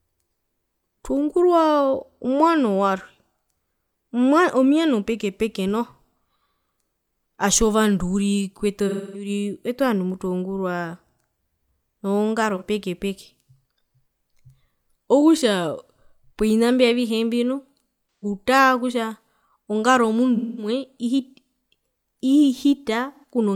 Twaungurwa omwano warwe omiano peke peke nohootjovandu uriri kwete uriri owete ovandu mbutwaungurwa noo ngaro peke peke okutja povina mbi avihe mbi nu utaa kutja ongaro yomundu umwe ihita ihita kuno